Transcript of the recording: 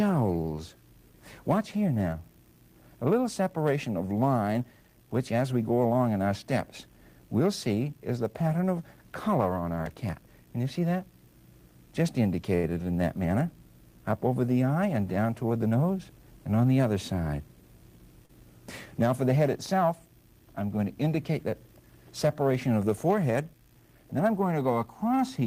jowls. Watch here now. A little separation of line, which as we go along in our steps, we'll see is the pattern of color on our cat. Can you see that? Just indicated in that manner, up over the eye and down toward the nose and on the other side. Now for the head itself, I'm going to indicate that separation of the forehead then I'm going to go across